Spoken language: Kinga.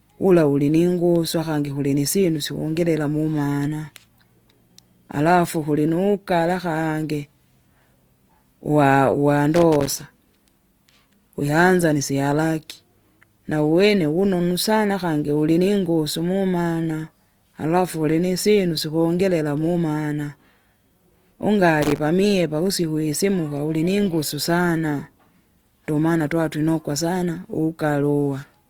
Wula ulininguswa akangi kulinisyinu sikongelela mumana, alafu kulinukala akange, uwa- uwandosa, wihanza nisyalaki, nauwene wononu sana kangi uliningusu mumana. Alafu ulinisimu sikongelela mumana, ungalye pamie puvusiku isimu kauliningusu sana. Ndomana twatwinokwa sana ugale uwa.